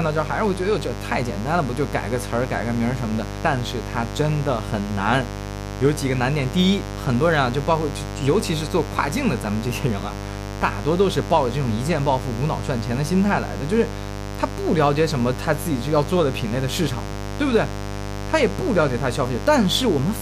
到这还是会觉得，哟，这太简单了，不就改个词儿、改个名儿什么的？但是它真的很难。有几个难点，第一，很多人啊，就包括就尤其是做跨境的，咱们这些人啊，大多都是抱着这种一键暴富、无脑赚钱的心态来的，就是他不了解什么他自己是要做的品类的市场的，对不对？他也不了解他的消费者，但是我们